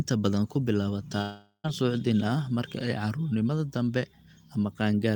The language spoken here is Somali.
inta badan ku bilaabataa suuxdin ah marka ay carruurnimada dambe ama qaan-gaarka.